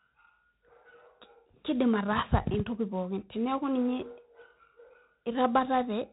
kidim ataasa entoki pookin. teneeku ninye. itabatate